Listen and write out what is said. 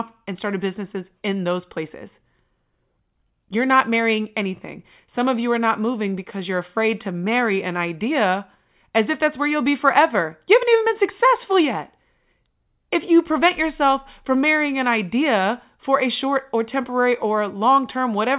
off and started businesses in those places. You're not marrying anything. Some of you are not moving because you're afraid to marry an idea as if that's where you'll be forever. You haven't even been successful yet. If you prevent yourself from marrying an idea for a short or temporary or long term, whatever